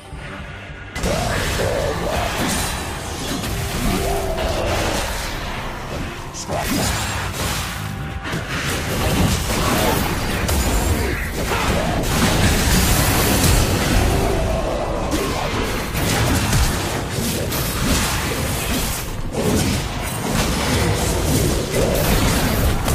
Squad.